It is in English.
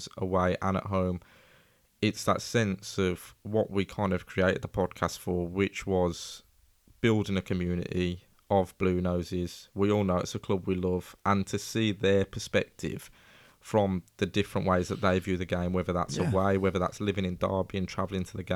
away and at home. It's that sense of what we kind of created the podcast for, which was building a community of Blue Noses. We all know it's a club we love, and to see their perspective from the different ways that they view the game, whether that's yeah. away, whether that's living in Derby and travelling to the